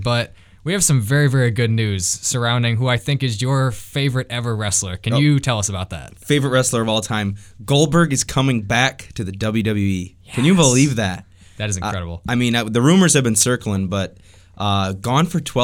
but we have some very, very good news surrounding who I think is your favorite ever wrestler. Can oh, you tell us about that? Favorite wrestler of all time. Goldberg is coming back to the WWE. Yes. Can you believe that? That is incredible. I mean, I, the rumors have been circling, but uh, gone for 12